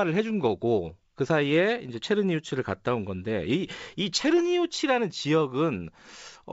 해준 거고 그 사이에 이제 체르니우치를 갔다 온 건데 이이 체르니우치라는 지역은